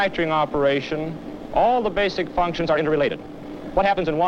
operation, all the basic functions are interrelated. What happens in